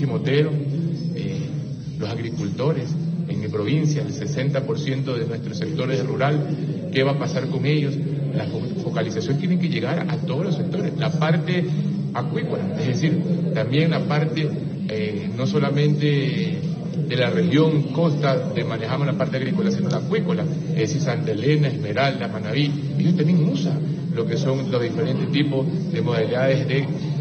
motero, los agricultores, en mi provincia, el 60% de nuestros sectores rural, qué va a pasar con ellos, la focalización tiene que llegar a todos los sectores, la parte acuícola, es decir, también la parte eh, no solamente de la región costa de manejamos la parte agrícola, sino la acuícola, es decir, Santa Elena, Esmeralda, Manaví, ellos también usan lo que son los diferentes tipos de modalidades de